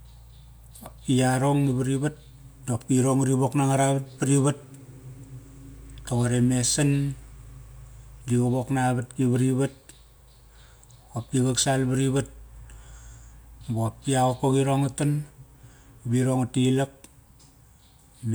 yarong nava rivat dopki irong ngari wok nirong angara vat parivat. Toqor e mesan di qa wok na vatki vari vat. Qopki qak salvari vat. Ba qopki a qokoqirong nga tan virong nga tilak. Me